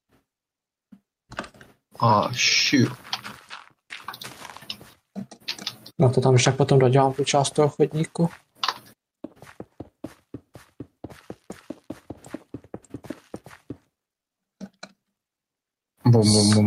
A oh, shoot. No to tam ještě tak potom dodělám tu část toho chodníku. Bum, bum,